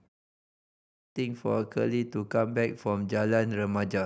waiting for Curley to come back from Jalan Remaja